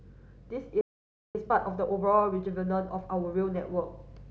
this is part of the overall rejuvenate of our rail network